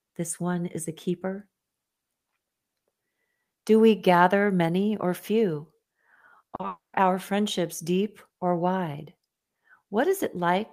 this one is a keeper? Do we gather many or few? Are our friendships deep or wide? What is it like